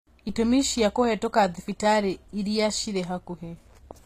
Itũmi cia kũhetũka thibitarĩ iria cirĩ hakuhĩ